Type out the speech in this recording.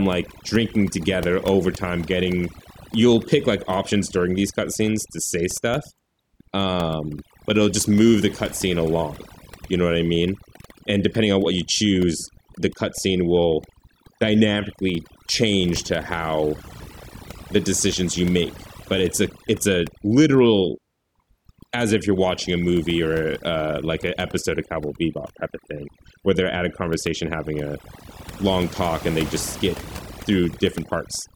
like drinking together over time, getting you'll pick like options during these cutscenes to say stuff. Um, but it'll just move the cutscene along. You know what I mean? And depending on what you choose, the cutscene will dynamically change to how the decisions you make. But it's a it's a literal as if you're watching a movie or uh, like an episode of Cowboy Bebop type of thing, where they're at a conversation having a long talk and they just skip through different parts.